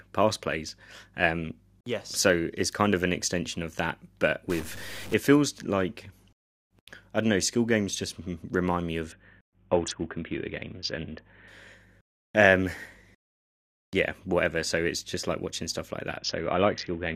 pass plays. Um, yes. So it's kind of an extension of that, but with it feels like I don't know. Skill games just remind me of old school computer games and um yeah whatever so it's just like watching stuff like that so i like skill games